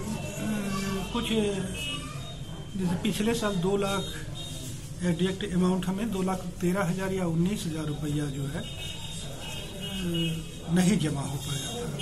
हम्म, कुछ जैसे पिछले साल दो लाख एग्जैक्ट अमाउंट हमें दो लाख तेरह हजार या उन्नीस हजार रुपया जो है नहीं जमा हो पाया